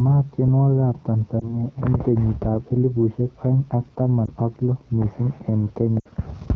chamaat tyenwogik ab Tanzania eng' kenyit ab elibu aeng' ak taman ak lo missing eng Kenya